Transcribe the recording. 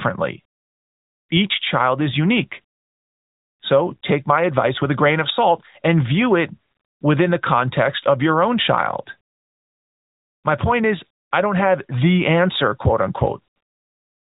differently. Each child is unique. So take my advice with a grain of salt and view it within the context of your own child. My point is, I don't have the answer, quote unquote.